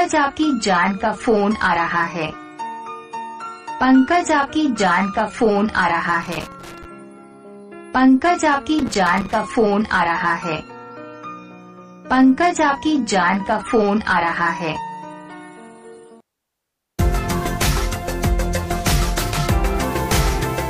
आपकी जान का फोन आ रहा है पंकज आपकी जान का फोन आ रहा है पंकज आपकी जान का फोन आ रहा है पंकज आपकी जान का फोन आ रहा है